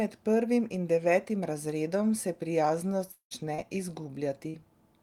med prvim in devetim razredom se prijaznost začne izgubljati.